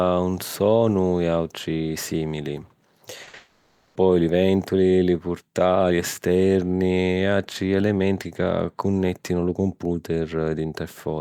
un sonu, e àutri sìmili. poi li vèntuli, li purtali esterni e àutri elementi ca cunnèttinu lu computer dintra e fora.